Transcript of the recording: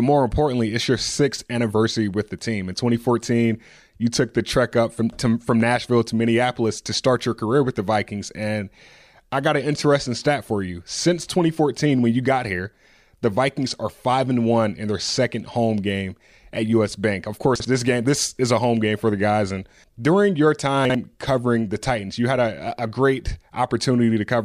more importantly, it's your sixth anniversary with the team. In 2014, you took the trek up from to, from Nashville to Minneapolis to start your career with the Vikings. And I got an interesting stat for you. Since 2014, when you got here, the Vikings are five and one in their second home game at US Bank. Of course, this game this is a home game for the guys. And during your time covering the Titans, you had a, a great opportunity to cover